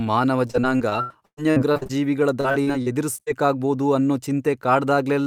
ಮಾನವ ಜನಾಂಗ ಅನ್ಯಗ್ರಹಜೀವಿಗಳ ದಾಳಿನ ಎದುರಿಸ್ಬೇಕಾಗ್ಬೋದು ಅನ್ನೋ ಚಿಂತೆ ಕಾಡ್ದಾಗ್ಲೆಲ್ಲ